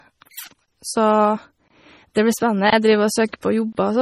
Så det blir spennende, jeg driver og søker på jobber og